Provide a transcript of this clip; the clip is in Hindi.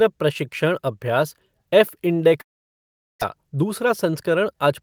प्रशिक्षण अभ्यास ऐफ़इंडेक्स का दूसरा संस्करण आज